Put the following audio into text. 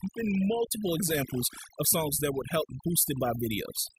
been multiple examples of songs that would help boosted by videos.